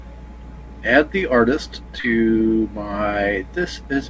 Add the artist to my This Is